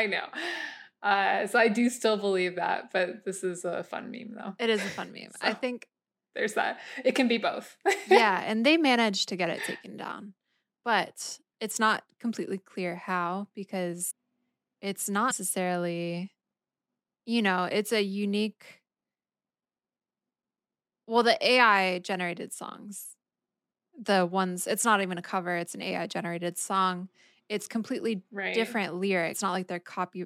know. Uh, so I do still believe that, but this is a fun meme though. It is a fun meme. So I think there's that. It can be both. yeah, and they managed to get it taken down, but it's not completely clear how because it's not necessarily, you know, it's a unique. Well, the AI generated songs, the ones, it's not even a cover, it's an AI generated song it's completely right. different lyrics. It's not like they're copy,